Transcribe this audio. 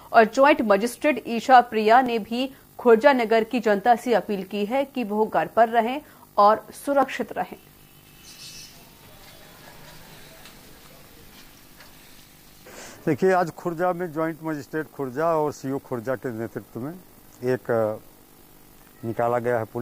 और joint magistrate Isha प्रिया ने भी खुर्जा नगर की जनता से अपील की है कि वो घर पर रहें और सुरक्षित रहें देखिए आज खुर्जा में जॉइंट मजिस्ट्रेट खुर्जा और सीओ खुर्जा के नेतृत्व में एक निकाला गया है